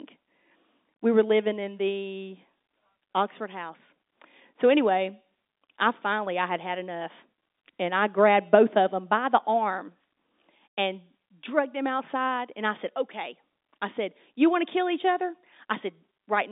We were living in the Oxford house. So, anyway, I finally, I had had enough. And I grabbed both of them by the arm and dragged them outside. And I said, okay. I said, you want to kill each other? I said, right